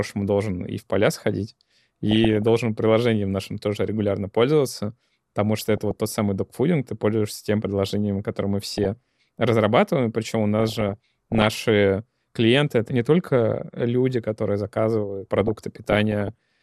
должен и в поля сходить, и должен приложением нашим тоже регулярно пользоваться, потому что это вот тот самый докфудинг, ты пользуешься тем приложением, которое мы все разрабатываем, причем у нас же наши клиенты — это не только люди, которые заказывают продукты питания,